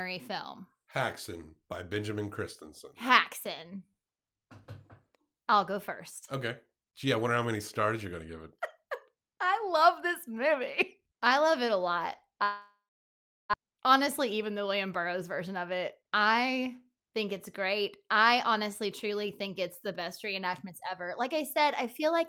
film. Haxan by Benjamin Christensen. Haxan. I'll go first. Okay. Gee, I wonder how many stars you're going to give it. I love this movie. I love it a lot. honestly, even the William Burroughs version of it. I think it's great. I honestly, truly think it's the best reenactments ever. Like I said, I feel like